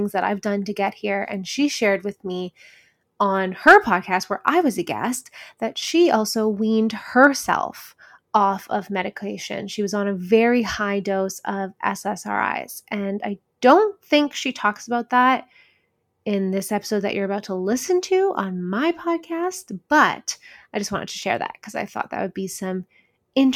that I've done to get here. And she shared with me on her podcast, where I was a guest, that she also weaned herself off of medication. She was on a very high dose of SSRIs. And I don't think she talks about that in this episode that you're about to listen to on my podcast, but I just wanted to share that because I thought that would be some